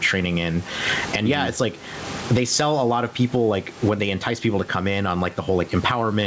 training in and yeah mm-hmm. it's like they sell a lot of people like when they entice people to come in on like the whole like empowerment